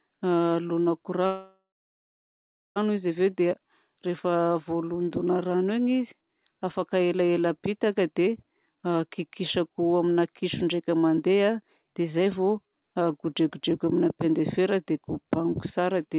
halonako rano izy avy eo dia rehefa voalondona rano iny izy dia afaka elaela bitaka dia kikisako aminahy kiso ndraika mandeha izay vao godregodrehiko aminahy paille de fer dia kobaniko tsara dia